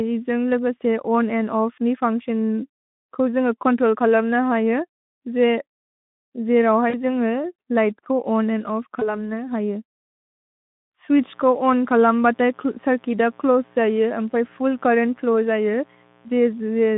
जुन्ग् लगसे ओन् and off नि function को जुन्ग् चोन्त्रोल् चोलुम्न् नहि है। जेरौ है जुन्ग् लिघ्त् को ओन् अन्द् ओफ्फ् नहि है। स्वित्छ् को ओन् चोलुम्न् बत चिर्चुइत् अ च्लोसे जये। अम्पे फुल्ल् चुर्रेन्त् फ्लोव् जये। जेर्